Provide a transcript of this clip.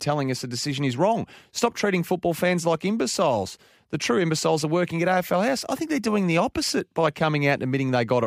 telling us a decision is wrong? Stop treating football fans like imbeciles. The true imbeciles are working at AFL House. I think they're doing the opposite by coming out and admitting they got